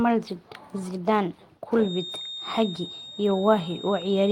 Maldini, Zidane, Kluivert, Hagi iyo Weah wa ciyariyanki